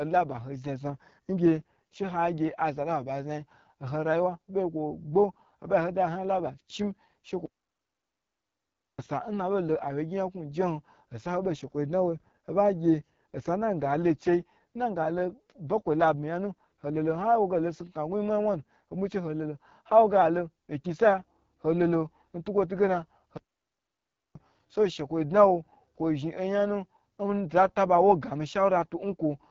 holaba ho znazna she ha gye aza laba bai zna zna yin nho rayiwa ho ba gye kwo gboho ho ba gye ho laba chim shekwo osa nnabolo awyegyi nyaku njehun hoba ge sa nna gna ge a lo chei nnangualo bokwei n labmiyi yan nun hololo nnage holo snukna gun nyimwa nyimwa nu nho bwi gyi che hololo, nhawo nge alo nka sa ya nhobwi gyi che hololo ntukwo tugena ho so shekwo dna wo kwe zhi oyanu nza taba wo gami shawula tu nkwo